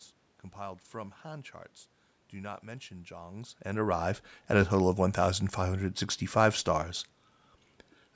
compiled from Han charts, do not mention Zhang's and arrive at a total of 1,565 stars.